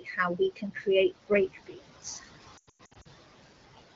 how we can create break beats.